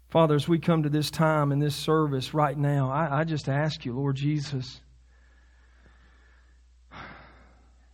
Father, as we come to this time in this service right now, I, I just ask you, Lord Jesus